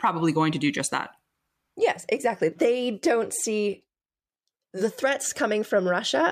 probably going to do just that. Yes, exactly. They don't see the threats coming from Russia